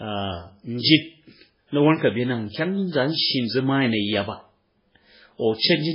nyit na̱wan ka̱byen na nkyang nzaan n shyi zu̱ maai u̱ na yya ba au cet nyit